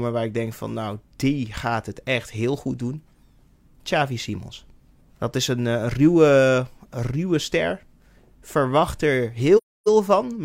waar ik denk van nou, die gaat het echt heel goed doen. Chavi Simons. Dat is een eh, ruwe, ruwe ster. Verwacht er heel veel van,